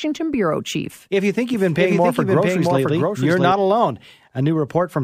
Washington Bureau Chief. If you think you've been paying more for groceries lately, you're not alone. A new report from